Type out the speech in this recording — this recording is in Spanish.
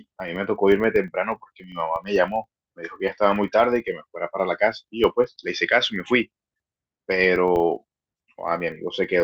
a mí me tocó irme temprano porque mi mamá me llamó, me dijo que ya estaba muy tarde y que me fuera para la casa. Y yo pues le hice caso y me fui, pero no, a mi amigo se quedó